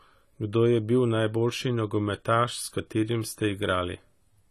Kdo je bil najboljši nogometaš, s katerim ste igrali?